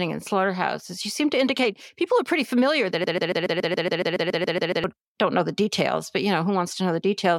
in slaughterhouses. You seem to indicate people are pretty familiar that don't know the details, but you know, who wants to know the details?